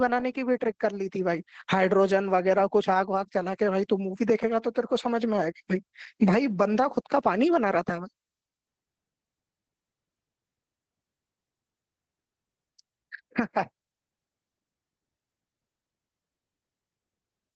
बनाने की भी ट्रिक कर ली थी भाई हाइड्रोजन वगैरह कुछ आग वाग जला के भाई तू मूवी देखेगा तो तेरे को समझ में आएगा भाई भाई बंदा खुद का पानी बना रहा था भाई